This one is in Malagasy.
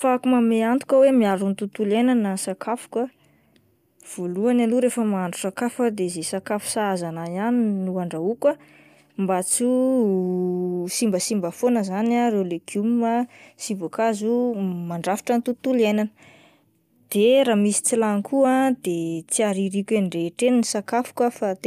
Ahafahako manome antoka hoe miaro ny tontolo iainana ny sakafoko ah voalohany aloha rehefa mahandro sakafo ah de ze sakafo sahaza anahy ihany no andrahoako ah mba tsy ho simbasimba foana izany ah ireo legioma sy voankazo mandrafitra ny tontolo iainana, de raha misy tsy lany koa ah de tsy aririko eny rehetra eny ny sakafoko ah fa